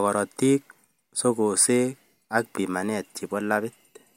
korotik, sukusek ak pimanet chebo lab